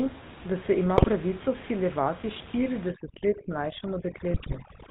da se ima pravico vsiljevati štirideset let mlajšemu dekletu?